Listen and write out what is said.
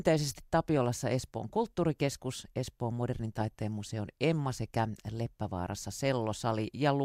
perinteisesti Tapiolassa Espoon kulttuurikeskus, Espoon modernin taiteen museon Emma sekä Leppävaarassa Sellosali ja